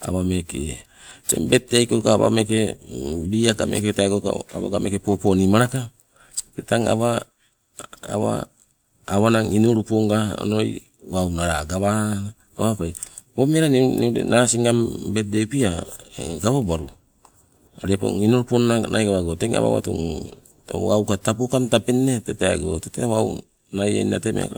awa meeke. Teng bet dei koi ka awaga meeke beer ka meeke nii awaga teego popo malaka, tee tang awa- awa awanang inuluponga onoi wau nala gawala. Opong melang nii nala asing ngang bet dei upia gawabalu, lepo inuluponna nai gawago teng awa owatu wauka tabokang tabeng nee teego tee wau naieingna.